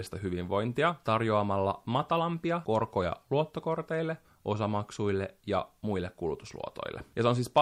hyvinvointia tarjoamalla matalampia korkoja luottokorteille – osamaksuille ja muille kulutusluotoille. Ja se on siis